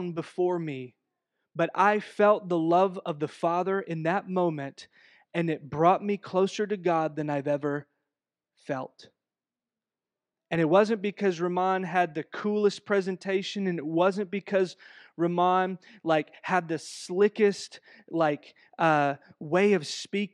before me but I felt the love of the Father in that moment, and it brought me closer to God than I've ever felt. And it wasn't because Ramon had the coolest presentation, and it wasn't because Ramon like had the slickest like uh, way of speaking.